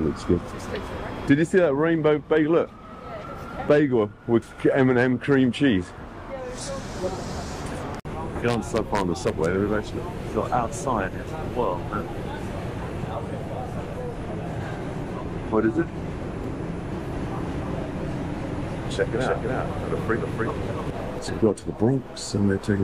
looks good. Did you see that rainbow bagel? Look, bagel with M&M cream cheese. Going so far on the subway, they've actually got outside. well. What is it? Check it out. Kind of freaky. So we got to the Bronx and we are taking